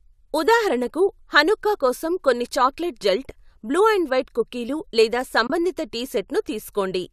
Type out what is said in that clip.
ఉదాహరణకు, హనుక్కా కోసం కొన్ని chocolate gelt, blue and white కుక్కీలు లేదా సంబంధిత టీ సెట్ను తీసుకోండి.